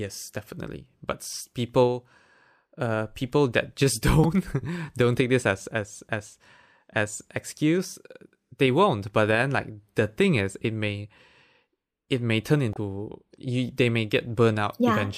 yes, definitely. But people, uh, people that just don't don't take this as as as as excuse, they won't. But then, like the thing is, it may it may turn into you. They may get burnout yeah, eventually.